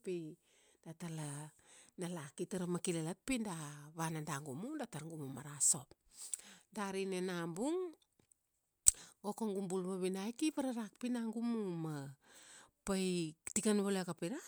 pi, datala na la ki tara makilalat pi da, vana da gumu, datar gumu mara sop. Dari na nabung, go kaugu bul vavinaik i vararak pina gumu, ma pai, tikanvalue kapi ra